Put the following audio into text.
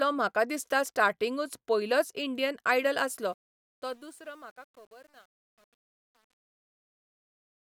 म्हाका दिसता स्टार्टिगूंच पयलोच इंडियन आयडल आसलो तो दुसरो म्हाका खबर ना अभिजीत सावंत, अभिजीत सावंत